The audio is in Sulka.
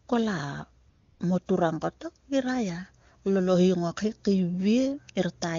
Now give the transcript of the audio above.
kol a moturang kotok to ngira ya klol o hi ngo khek to kta